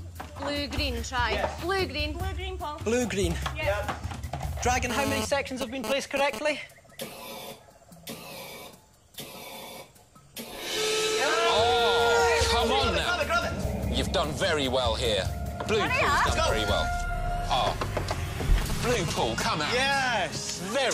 blue, green. Try blue, green. Blue, green, Paul. Blue, green. Yep. Dragon, how many sections have been placed correctly? You've done very well here. Blue Hurry up. done Go. very well. Oh. Blue Paul, come out. Yes. Very